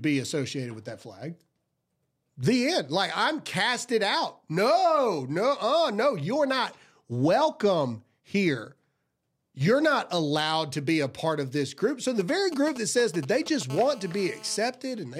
be associated with that flag. The end. Like I'm casted out. No, no, uh, no, you're not welcome here. You're not allowed to be a part of this group. So the very group that says that they just want to be accepted and they